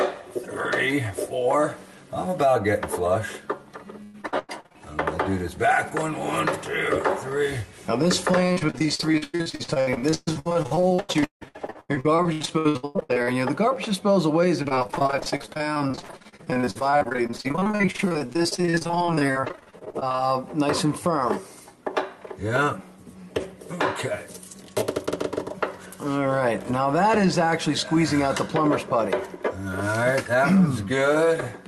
three, four. I'm about getting flush. I'm going to do this back one, one, two, three. Now this flange with these three screws these tightening, this is what holds your your garbage disposal up there. And, you know, the garbage disposal weighs about five, six pounds and it's vibrating. So you want to make sure that this is on there uh, nice and firm. Yeah. Okay. All right. Now that is actually squeezing out the plumber's putty. All right. That one's good.